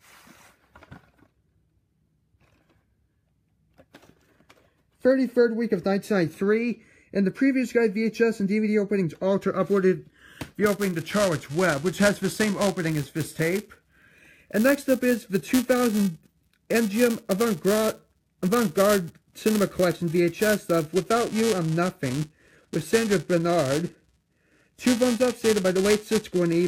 Thirty-third week of 1993, and the previous guy VHS and DVD openings alter uploaded the opening to Charlotte's Web, which has the same opening as this tape. And next up is the 2000 MGM Avant-Garde avant-garde cinema collection VHS stuff, Without You, I'm Nothing, with Sandra Bernhard. Two Thumbs Up, stated by the late Siskel and